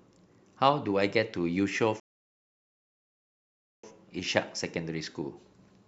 how do I get to Yusof Ishak Secondary School